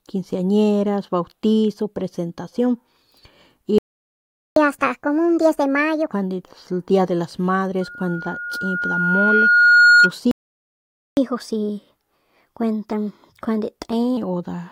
quinceanera, bautizo, presentacion y asta como un diez de mayo njuande dia de las madres njuande nda nkip nda mole sus hijos si kuent si njuande te o nda